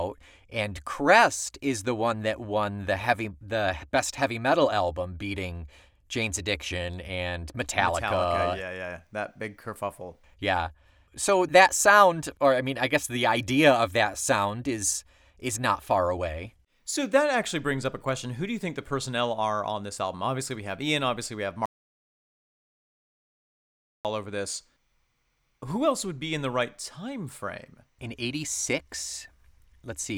and Crest is the one that won the heavy, the best heavy metal album, beating Jane's Addiction and Metallica. Metallica yeah, yeah, that big kerfuffle. Yeah, so that sound, or I mean, I guess the idea of that sound is is not far away. So that actually brings up a question. Who do you think the personnel are on this album? Obviously, we have Ian. Obviously, we have Martin, all over this. Who else would be in the right time frame? In 86, let's see,